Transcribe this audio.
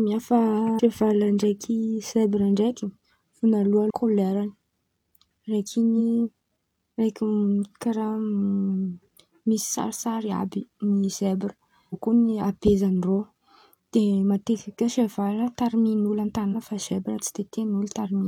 Mahasamihafa sevaly ndraiky Zebra ndraiky, voanalohan̈y koleran̈any raiky in̈y, raiky m- karàha m- misy sarisary àby ny Zebra eo koa habeazandreo, de matetiky koa sevaly tarimian̈'olo an-tan̈àna fa Zebra tsy de tian̈'olo tarimian̈a